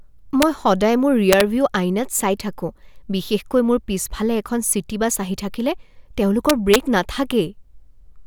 মই সদায় মোৰ ৰিয়াৰভিউ আইনাত চাই থাকোঁ, বিশেষকৈ মোৰ পিছফালে এখন চিটি বাছ আহি থাকিলে। তেওঁলোকৰ ব্ৰেক নাথাকেই।